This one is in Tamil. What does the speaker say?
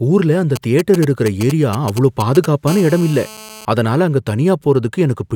ஊர்ல அந்தத் தியேட்டர் இருக்கிற ஏரியா அவ்ளோ பாதுகாப்பான இடம் இல்ல, அதனால அங்க தனியாப் போறதுக்கு எனக்குப்